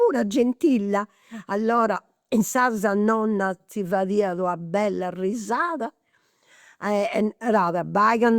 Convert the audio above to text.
puru gintilla. Allora, insaras nonna si fadiat una bella risada e narat, bai ca non